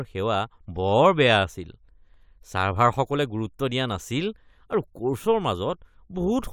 সেৱা বৰ বেয়া আছিল। চাৰ্ভাৰসকলে গুৰুত্ব দিয়া নাছিল আৰু কৰ্ছৰ মাজত বহুত